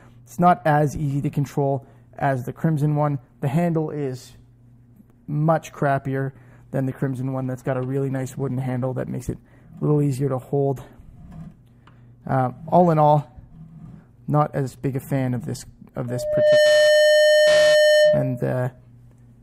it's not as easy to control as the Crimson one. The handle is much crappier than the Crimson one. That's got a really nice wooden handle that makes it a little easier to hold. Uh, all in all, not as big a fan of this of this particular file, and uh,